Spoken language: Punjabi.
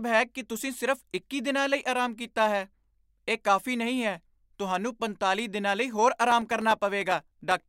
ਹੈ ਕੀ ਤੁਸੀਂ ਸਿਰਫ਼ ਇੱਕੀ ਦਿਨਾਂ ਲਈ ਆਰਾਮ ਕੀਤਾ ਹੈ? ਇਹ ਕਾਫ਼ੀ ਨਹੀਂ ਹੈ ਤੁਹਾਨੂੰ ਪੰਤਾਲ਼ੀ ਦਿਨਾਂ ਲਈ ਹੋਰ ਆਰਾਮ ਕਰਨਾ ਪਵੇਗਾ ਡਾਕਟਰ